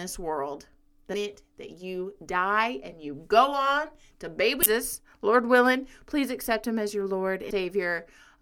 this world the minute that you die and you go on to be with Jesus, Lord willing, please accept him as your Lord and Savior.